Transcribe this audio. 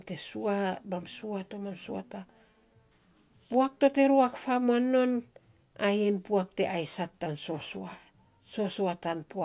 te sua mam sua to, mam te sua to. Puak to te ruak famuan non, ayein puak te aisait tan sosua. Sosua, tan